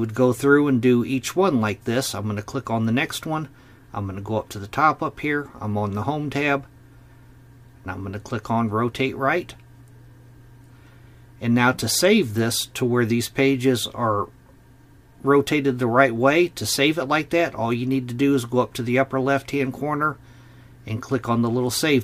would go through and do each one like this. I'm going to click on the next one. I'm going to go up to the top up here. I'm on the Home tab. And I'm going to click on rotate right. And now to save this to where these pages are rotated the right way, to save it like that, all you need to do is go up to the upper left-hand corner and click on the little save